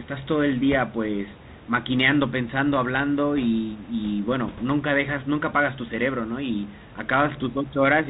estás todo el día pues maquineando, pensando, hablando y, y, bueno, nunca dejas, nunca pagas tu cerebro, ¿no? Y acabas tus ocho horas